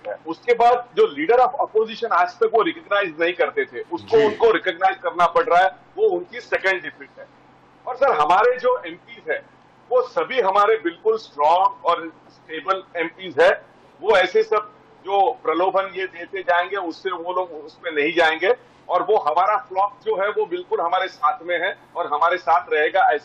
है उसके बाद जो लीडर ऑफ अपोजिशन आज तक वो रिकॉग्नाइज नहीं करते थे उसको उनको रिकॉग्नाइज करना पड़ रहा है वो उनकी सेकेंड डिफिट है और सर हमारे जो एमपीज है वो सभी हमारे बिल्कुल स्ट्रॉन्ग और स्टेबल एमपीज है वो ऐसे सब जो प्रलोभन ये देते जाएंगे उससे वो लोग उसमें नहीं जाएंगे और वो हमारा फ्लॉप जो है वो बिल्कुल हमारे साथ में है और हमारे साथ रहेगा ऐसा